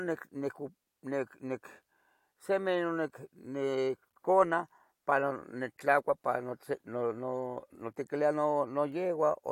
nec, nec, necu, nec, nec, semeh nonec, necona para netlacua para notze, no, notequilia. no, noyeuan o